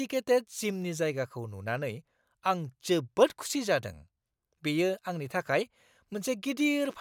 dedicated जिमनि जायगाखौ नुनानै आं जोबोद खुसि जादों-बेयो आंनि थाखाय मोनसे गिदिर